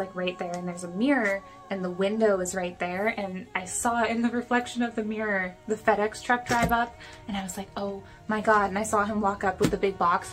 like right there and there's a mirror and the window is right there and I saw in the reflection of the mirror the FedEx truck drive up and I was like oh my god and I saw him walk up with the big box